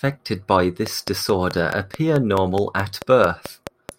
affected by this disorder appear normal at birth.